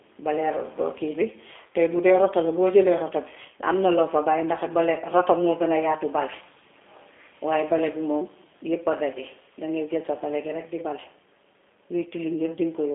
Bale kii bi. Tay bu dee rato la, boo jëlee rato bi am na loo fay bàyyi ndax rato moo gën a yaatu bale waaye bale bi moom yépp a daje. Dangay jël sa bale gi rekk di bale. Liy tilim yépp diŋ ko